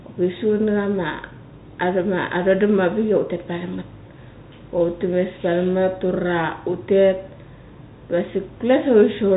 Ti suchut nachama arang bik ia utet varam ngat. Utes varam ngat, ura kule sa uri sa